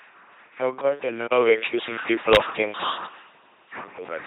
You've got a nerve accusing people of things!